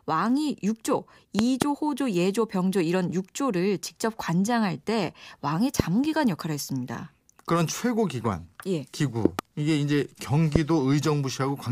왕이 6조, 2조, 호조, 예조, 병조 이런 6조를 직접 관장할 때 왕의 자문기관 역할을 했습니다. 그런 최고 기관, 예. 기구 이게 이제 경기도 의정부시하고